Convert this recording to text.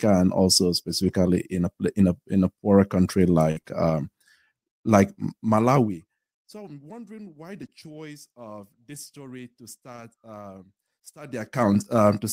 and also specifically in a in a in a poorer country like um, like Malawi. So I'm wondering why the choice of this story to start um, start the account um, to